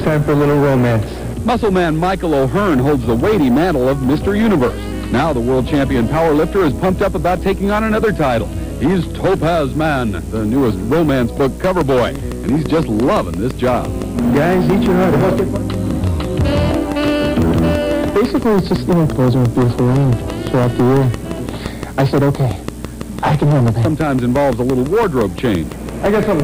time for a little romance. Muscle man Michael O'Hearn holds the weighty mantle of Mr. Universe. Now the world champion powerlifter is pumped up about taking on another title. He's Topaz Man, the newest romance book cover boy, and he's just loving this job. Guys, eat your heart. Basically, it's just, you know, those are beautiful women throughout the year. I said, okay, I can handle that. Sometimes involves a little wardrobe change. I got something